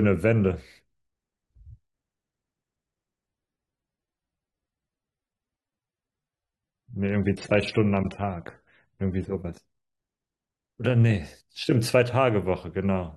schöne Wende. Ne, irgendwie zwei Stunden am Tag. Irgendwie sowas. Oder nee, stimmt, zwei Tage Woche, genau,